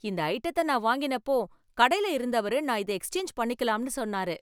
இந்த ஐட்டத்தை நான் வாங்கினப்போ, கடையில இருந்தவரு நான் இதை எக்ஸ்சேஞ்ச் பண்ணிக்கலாம்னு சொன்னாரு.